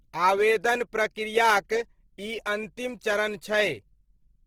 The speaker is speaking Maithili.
आवेदन प्रक्रियाक ई अन्तिम चरण छै।